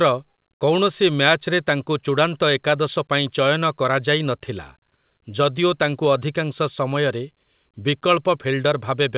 କୌଣସି ମ୍ୟାଚ୍‌ରେ ତାଙ୍କୁ ଚୂଡ଼ାନ୍ତ ଏକାଦଶ ପାଇଁ ଚୟନ କରାଯାଇନଥିଲା, ଯଦିଓ ତାଙ୍କୁ ଅଧିକାଂଶ ସମୟରେ ବିକଳ୍ପ ଫିଲ୍ଡର୍ ଭାବେ